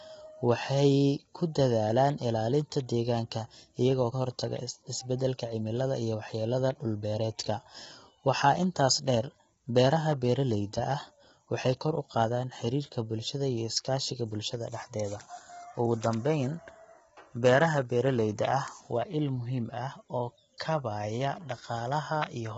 waxay ku dadaalaan ilaalinta deegaanka, iyagoo ka hortaga isbeddelka cimilada iyo waxyeellada dhul-beereedka. Waxaa intaas dheer, beeraha beeralayda ah waxay kor u qaadaan xiriirka bulshada iyo iskaashiga bulshada dhexdeeda. Ugu dambeyn, beeraha beeralayda ah waa il muhiim ah oo kaabaya dhaqaalaha iyo